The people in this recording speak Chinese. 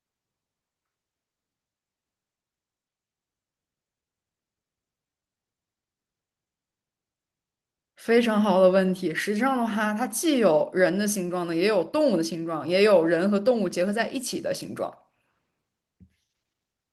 非常好的问题。实际上的话，它既有人的形状呢，也有动物的形状，也有人和动物结合在一起的形状。